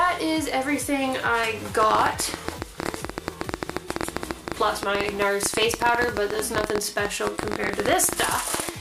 that is everything I got. Plus my NARS face powder, but there's nothing special compared to this stuff.